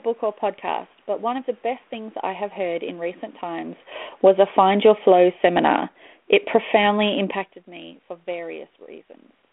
book or podcast, but one of the best things I have heard in recent times was a Find Your Flow seminar. It profoundly impacted me for various reasons.